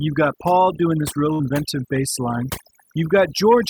You've got Paul doing this real inventive baseline. You've got George